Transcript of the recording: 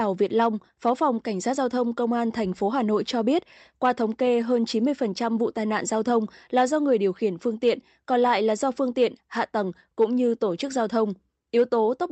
Đào Việt Long, Phó phòng Cảnh sát giao thông Công an thành phố Hà Nội cho biết, qua thống kê hơn 90% vụ tai nạn giao thông là do người điều khiển phương tiện, còn lại là do phương tiện, hạ tầng cũng như tổ chức giao thông. Yếu tố tốc